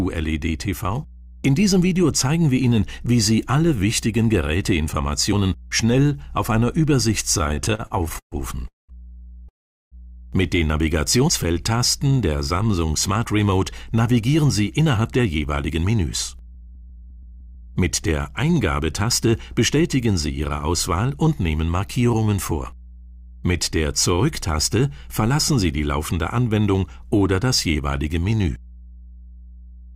QLED TV? In diesem Video zeigen wir Ihnen, wie Sie alle wichtigen Geräteinformationen schnell auf einer Übersichtsseite aufrufen. Mit den Navigationsfeldtasten der Samsung Smart Remote navigieren Sie innerhalb der jeweiligen Menüs. Mit der Eingabetaste bestätigen Sie Ihre Auswahl und nehmen Markierungen vor. Mit der Zurück-Taste verlassen Sie die laufende Anwendung oder das jeweilige Menü.